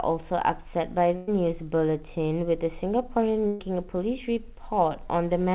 also upset by the news bulletin with the Singaporean making A Police report on the